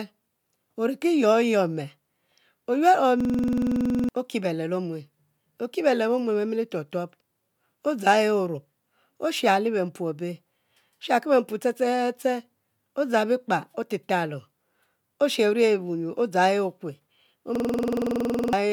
oriki yuo yuo e'mel oki beleb oki beleb ke omme, bemuli tuob tuob, odzand e omob, oshubli benpu abeh, oshabli benpu ste ste ste odzang bikpa otitalo oshebiri e'wuny odzang e okue, omi odzang e